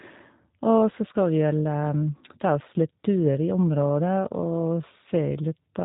Og så skal vi vel ta oss litt turer i området og se litt